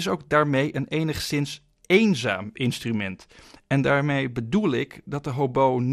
is ook daarmee een enigszins eenzaam instrument. En daarmee bedoel ik dat de hobo